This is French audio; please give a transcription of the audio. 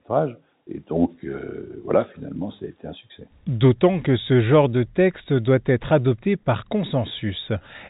arbitrages. Et donc, euh, voilà, finalement, ça a été un succès. D'autant que ce genre de texte doit être adopté par consensus.